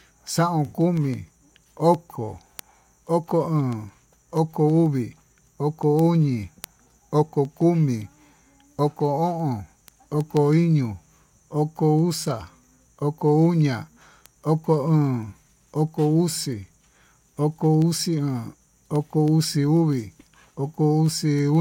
xaón komi, oko, oko oon, oko uví, oko uñi, oko komi, oko o'on, oko iño, oko uxa, oko uña, oko óón, oko uxi, oko uxi oon, oko uxi uví, oko uxi